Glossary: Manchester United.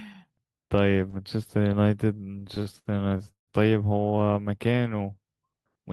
طيب مانشستر يونايتد مانشستر يونايتد طيب هو مكانه